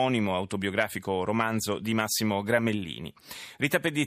l'omonimo autobiografico romanzo di Massimo Gramellini. Rita Pedizzi